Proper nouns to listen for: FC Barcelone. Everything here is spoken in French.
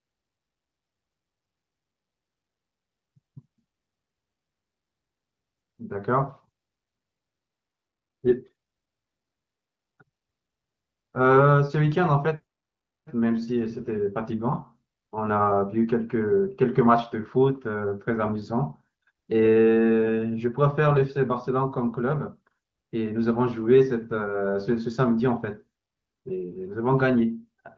D'accord. Et, euh, ce week-end, en fait, même si c'était fatigant, on a vu quelques, quelques matchs de foot euh, très amusants. Et je préfère l'FC Barcelone comme club. Et nous avons joué cette, euh, ce, ce samedi, en fait. Et nous avons gagné.